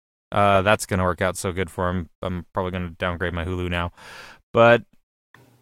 uh, that's gonna work out so good for them i'm probably gonna downgrade my hulu now but